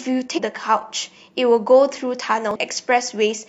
you take the coach it will go through tunnels expressways